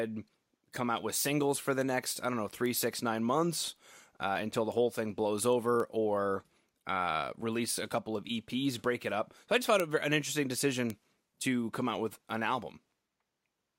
come out with singles for the next I don't know three six nine months uh, until the whole thing blows over or uh, release a couple of EPs, break it up. So I just found it an interesting decision to come out with an album.